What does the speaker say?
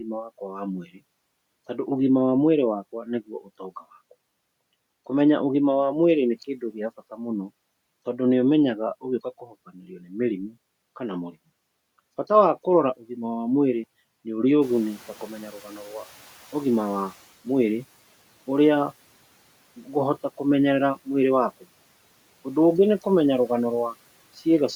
ũgima wakwa wa mwĩrĩ. Tondũ ũgima wa mwĩrĩ wakwa nĩguo ũtonga wakwa. Kũmenya ũgima wa mwĩrĩ nĩ kĩndũ gĩa bata mũno, tondũ nĩ ũmenyaga ũgĩũka kũhobanĩrio nĩ mĩrimũ kana mũrimũ. Bata wa kũrora ũgima wa mwĩrĩ nĩ ũrĩ ũguni ta kũmenya rũgano rwa ũgima wa mwĩrĩ ũrĩa ngũhota kũmenyerera mwĩrĩ wakwa. Ũndũ ũngĩ nĩ kũmenya rũgano rwa ciĩga